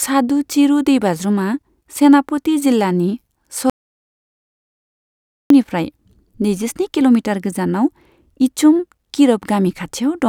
सादु चिरू दैबाज्रुमा सेनापति जिल्लानि सदर इम्फलनिफ्राय नैजिस्नि किल'मिटार गोजानाव इछुम कीरप गामि खाथियाव